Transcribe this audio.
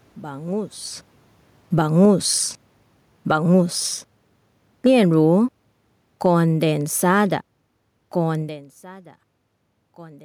（bangus）、bangus。b a m g u s 莲蓉 c o n d e n s a d a c o n d e n s a d a c o n d